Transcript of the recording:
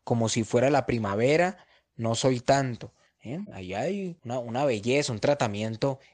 como si fuera la primavera? No soy tanto. Ahí hay una, belleza, un tratamiento